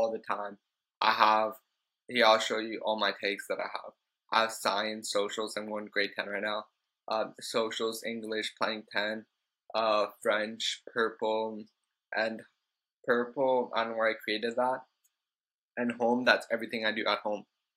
the time. I have, here I'll show you all my tags that I have. I have science, socials, I'm going grade 10 right now. Uh, socials, English, playing 10, uh, French, purple, and purple, I don't know where I created that. And home, that's everything I do at home.